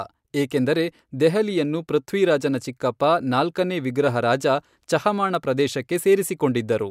ಏಕೆಂದರೆ ದೆಹಲಿಯನ್ನು ಪೃಥ್ವಿರಾಜನ ಚಿಕ್ಕಪ್ಪ ನಾಲ್ಕನೇ ವಿಗ್ರಹರಾಜ ಚಹಮಾಣ ಪ್ರದೇಶಕ್ಕೆ ಸೇರಿಸಿಕೊಂಡಿದ್ದರು.